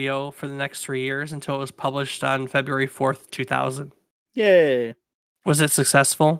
studio for the next three years until it was published on February 4th, 2000. Yay. Was it successful?